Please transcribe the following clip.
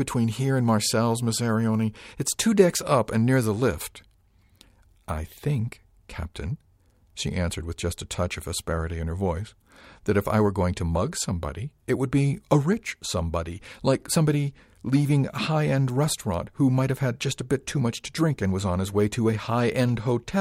between here and Marcel's, Miss Arione? It's two decks up and near the lift. I think, Captain, she answered with just a touch of asperity in her voice, that if I were going to mug somebody, it would be a rich somebody, like somebody leaving a high end restaurant who might have had just a bit too much to drink and was on his way to a high end hotel